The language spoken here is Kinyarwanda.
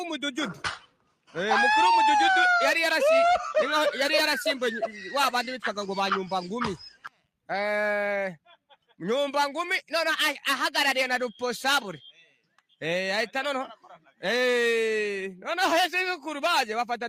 w'umudugudu eh, umukuru w'umudugudu yari yarasimbuye wa bandi bitwaga ngo banyumba ngumi eh, nyumba ngumi none ahagarariye na ruposabure ahita noneho noneho heza y'izukuru baje bafata